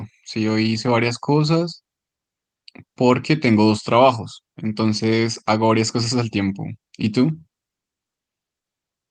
Sí, hoy hice varias cosas porque tengo dos trabajos, entonces hago varias cosas al tiempo. ¿Y tú?